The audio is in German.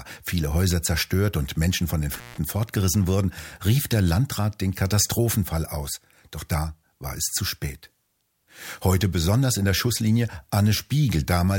viele Häuser zerstört und Menschen von den Fluten fortgerissen wurden, rief der Landrat den Katastrophenfall aus. Doch da war es zu spät. Heute besonders in der Schusslinie Anne Spiegel, damals